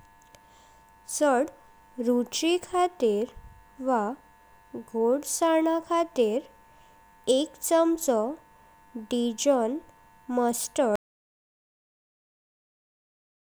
चद रुचि खातीर वा गोडसाना खातीर एक चामचो डाइजन मस्टर्ड